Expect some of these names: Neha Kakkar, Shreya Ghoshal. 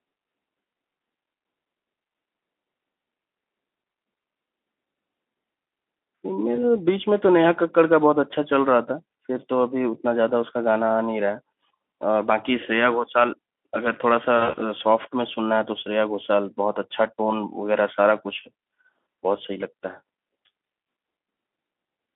female बीच में तो नेहा कक्कड़ का बहुत अच्छा चल रहा था फिर तो अभी उतना ज्यादा उसका गाना आ नहीं रहा है और बाकी श्रेया घोषाल अगर थोड़ा सा सॉफ्ट में सुनना है तो श्रेया घोषाल बहुत अच्छा टोन वगैरह सारा कुछ बहुत सही लगता है